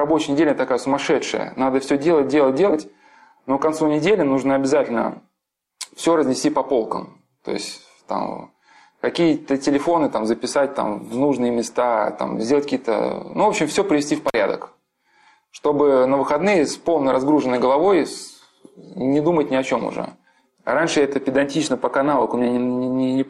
рабочая неделя такая сумасшедшая. Надо все делать, делать, делать. Но к концу недели нужно обязательно все разнести по полкам. То есть там какие-то телефоны там записать там в нужные места, там сделать какие-то, ну в общем все привести в порядок, чтобы на выходные с полной разгруженной головой не думать ни о чем уже. Раньше это педантично по каналу, у меня не, не, не